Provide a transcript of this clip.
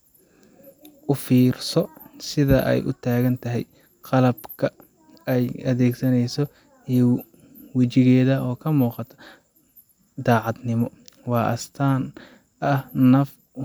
U fiirso sida ay u taagan tahay, qalabka ay adeegsaneyso, iyo wejigeeda oo ka muuqato daacadnimo waa astaanta ah naf